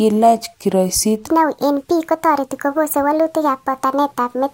kilach kiroisit neui en bii kotoreti kobose wolutikab botanetab